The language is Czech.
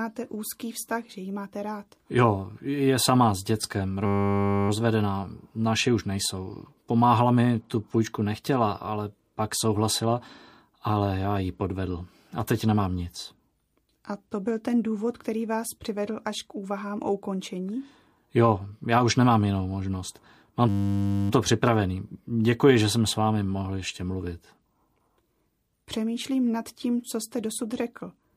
máte úzký vztah, že ji máte rád. Jo, je sama s dětskem, rozvedená, naše už nejsou. Pomáhala mi, tu půjčku nechtěla, ale pak souhlasila, ale já ji podvedl. A teď nemám nic. A to byl ten důvod, který vás přivedl až k úvahám o ukončení? Jo, já už nemám jinou možnost. Mám to připravený. Děkuji, že jsem s vámi mohl ještě mluvit. Přemýšlím nad tím, co jste dosud řekl.